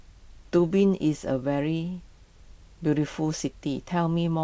Dublin is a very beautiful city tell me more